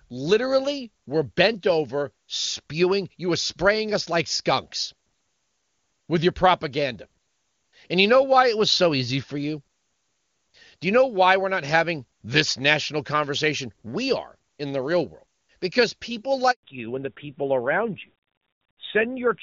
literally were bent over, spewing. You were spraying us like skunks with your propaganda. And you know why it was so easy for you? Do you know why we're not having this national conversation? We are in the real world. Because people like you and the people around you send your